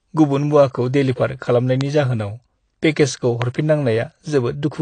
गुबुन मुवाखौ डेलिभार खालामनायनि जाहोनाव पेकेजखौ हरफिननांनाया जोबोद दुखु